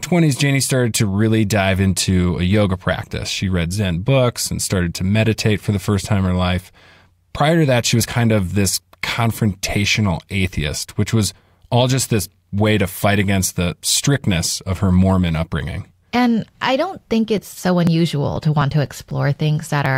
20s, Janie started to really dive into a yoga practice. She read Zen books and started to meditate for the first time in her life. Prior to that, she was kind of this confrontational atheist, which was all just this way to fight against the strictness of her Mormon upbringing. And I don't think it's so unusual to want to explore things that